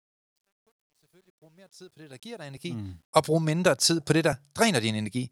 Og så er kunsten selvfølgelig at bruge mere tid på det, der giver dig energi, mm. og bruge mindre tid på det, der dræner din energi.